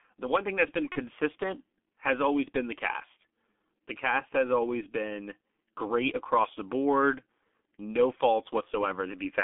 The one thing that's been consistent has always been the cast. The cast has always been great across the board, no faults whatsoever to be